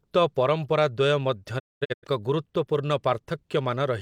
ଉକ୍ତ ପରମ୍ପରା ଦ୍ୱୟ ମଧ୍ୟରେ କେତେକ ଗୁରୁତ୍ୱପୂର୍ଣ୍ଣ ପାର୍ଥକ୍ୟମାନ